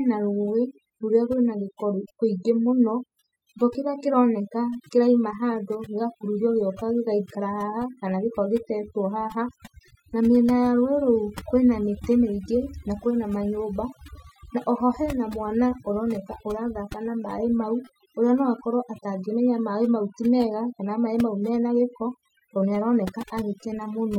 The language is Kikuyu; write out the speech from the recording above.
rũĩ rũrĩa rũrĩ na gĩko kĩingĩ mũno, gĩko kĩrĩa kĩroneka kĩrauma handũ gĩgakururio gĩgoka gĩgaikara haha, kana gĩko gĩtetwo haha. Na mĩena ya rũĩ rũu kwĩna mĩtĩ mĩingĩ na kwĩna manyũmba, na oho hena na mwana ũroneka ũrathaka na maaĩ mau, ũrĩa no akorwo atangĩmenya maaĩ mau ti mega kana maaĩ mau mena gĩko, tondũ nĩaroneka agĩkena mũno.